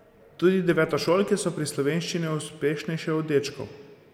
Tudi devetošolke so pri slovenščini uspešnejše od dečkov.